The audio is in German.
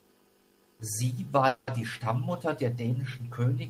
Sie war die Stammmutter der dänischen Könige